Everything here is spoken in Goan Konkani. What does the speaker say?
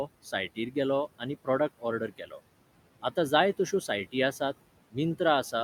सायटीर गेलों आनी प्रॉडक्ट ऑर्डर केलो. आतां जाय तश्यो सायटी आसात मिन्त्रा आसा